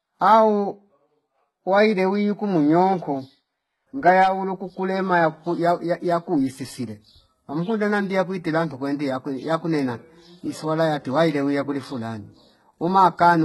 au waile wi yukumu nyoonko ngaya uru kukule maya kuku ya- ya- ya- yakuisi sire amkunda nandia kwi teranto kwende yakwe yakwenena iswala yato waile wiya kuli fulanya umakanu